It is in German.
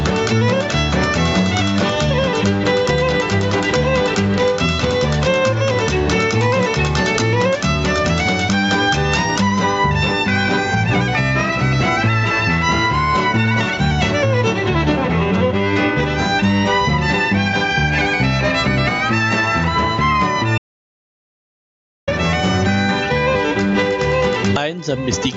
Einsam ist die